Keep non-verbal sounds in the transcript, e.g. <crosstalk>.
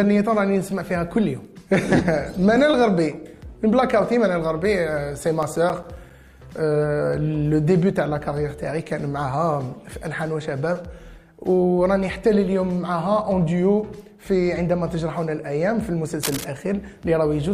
النيه راني نسمع فيها كل يوم <laughs> منال الغربي بلاك اوتي منال الغربي سي ما سور لو ديبي تاع لا كارير تاعي كان معاها في الحان وشباب وراني حتى لليوم معاها اون ديو في عندما تجرحون الايام في المسلسل الاخير اللي راهو يجوز